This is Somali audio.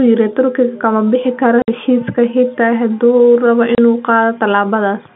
yiri, Turkiga ma ka bixi karo heshiiska xitaa haddii uu rabo inuu qaado tallaabadaas.